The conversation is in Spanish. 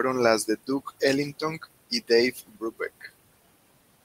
fueron las de Duke Ellington y Dave Brubeck.